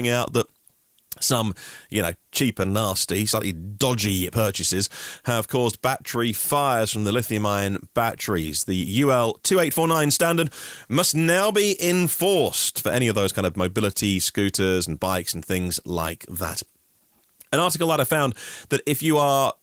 out that some, you know, cheap and nasty, slightly dodgy purchases have caused battery fires from the lithium ion batteries. The UL 2849 standard must now be enforced for any of those kind of mobility scooters and bikes and things like that. An article that I found that if you are